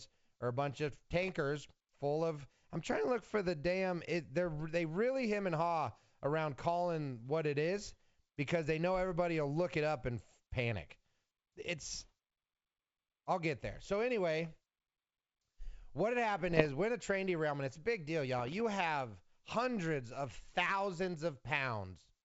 or a bunch of tankers full of. I'm trying to look for the damn. It, they're they really him and haw around calling what it is because they know everybody will look it up and f- panic. It's. I'll get there. So anyway, what had happened is when a train derailment, it's a big deal, y'all. You have hundreds of thousands of pounds